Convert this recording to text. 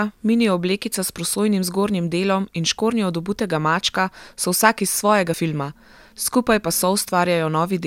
mini oblekica s prosojnim zgornjim delom in škornji od Obutega mačka so vsak iz svojega filma, skupaj pa soustvarjajo novi